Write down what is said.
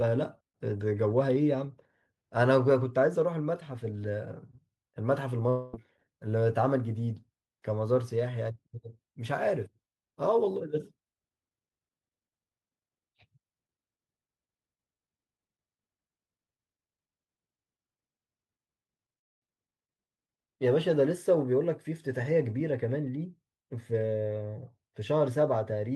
فلا ده جوها ايه يا عم انا ك- كنت عايز اروح المتحف ال- المتحف المصري اللي اتعمل جديد كمزار سياحي يعني مش عارف اه والله بس يا باشا ده لسه وبيقول لك في افتتاحيه كبيره كمان ليه في في شهر سبعة تقريبا